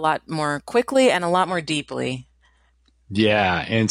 lot more quickly and a lot more deeply. Yeah, and so